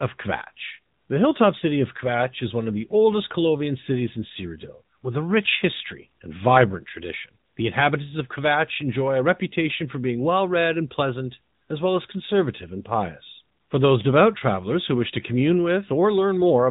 of Kvatch. The hilltop city of Kvatch is one of the oldest Colovian cities in Cyrodiil, with a rich history and vibrant tradition. The inhabitants of Kvatch enjoy a reputation for being well read and pleasant, as well as conservative and pious. For those devout travelers who wish to commune with or learn more